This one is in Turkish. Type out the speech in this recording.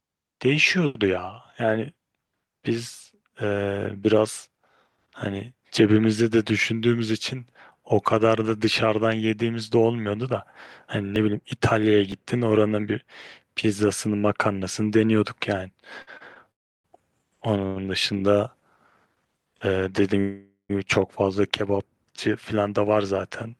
değişiyordu ya. Yani biz eee, biraz hani cebimizde de düşündüğümüz için o kadar da dışarıdan yediğimiz de olmuyordu da hani ne bileyim İtalya'ya gittin oranın bir pizzasını makarnasını deniyorduk yani. Onun dışında eee dediğim gibi çok fazla kebapçı falan da var zaten.